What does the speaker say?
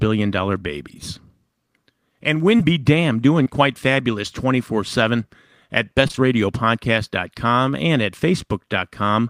Billion Dollar Babies. And Winby Dam doing quite fabulous 24 7 at bestradiopodcast.com and at facebook.com